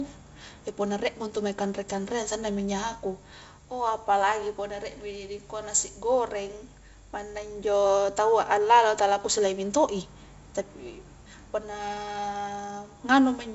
e punna rie mo ntu mae kanre-kanreang sannangmi nyahaku, oh apalagi punna rie mi dikua nasi goreng manna njo taua alalo tala kusalai mintoi, tapi punna nganuma